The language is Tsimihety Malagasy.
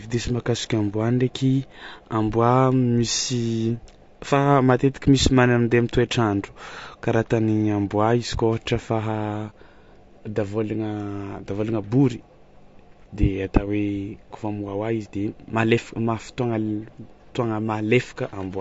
Hevi-diso makasiky amboà ndraiky, amboà misy fa matetiky misy amin'ny toetr'andro, karaha ataon'ny amboà izy koa aohatra faha davaolagna davaolagna bory de atao hoe koa afa mihoàhoà izy de mahalaifa- mahafotoagna fotoagna mahalaifaka amboà.